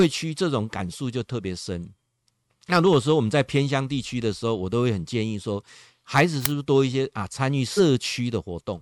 区这种感触就特别深。那如果说我们在偏乡地区的时候，我都会很建议说，孩子是不是多一些啊？参与社区的活动